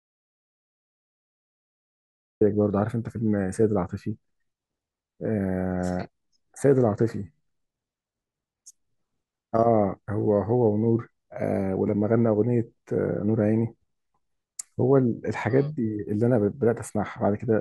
لا زيك برضو عارف انت فيلم سيد العاطفي آه سيد العاطفي اه هو هو ونور آه ولما غنى اغنيه آه نور عيني هو ال- الحاجات اه دي اللي انا بدات اسمعها بعد كده